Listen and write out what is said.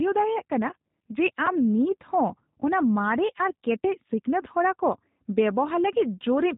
ᱫᱟᱲᱮᱭᱟᱜ ᱠᱟᱱᱟ ᱡᱮ ᱟᱢ ᱱᱤᱛᱦᱚᱸ ᱚᱱᱟ ᱢᱟᱨᱮ ᱟᱨ ᱠᱮᱴᱮᱡ ᱥᱤᱠᱷᱱᱟᱹᱛ ᱦᱚᱨᱟ ᱠᱚ ᱵᱮᱣᱦᱟᱨ ᱞᱟᱹᱜᱤᱫ ᱡᱳᱨᱮᱢ